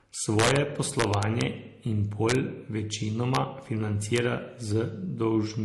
Svoje poslovanje Impol večinoma financira z